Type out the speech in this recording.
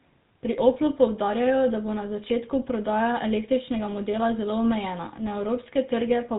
Pri Oplu poudarjajo, da bo na začetku prodaja električnega modela zelo omejena, na evropske trge pa